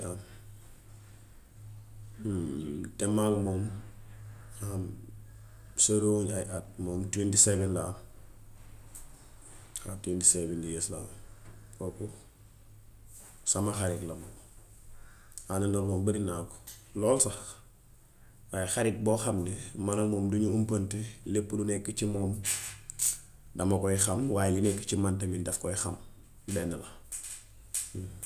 am te maak moom haam soreewuñ ay hat moom twenty seven la am. Waaw tewenty seven years la am. Kooku sama xarit la man, àndandoo moom bërinaa ko lool sax waaye xarit boo xam ne man ak moom duñu humpante lépp lu nekk ci moom dama koy xam waaye li nekk ci man tamit daf koy xam benn la.